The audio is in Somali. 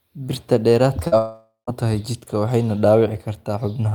Birtan dheeraadka ah u tahay jidhka waxayna dhaawici kartaa xubnaha.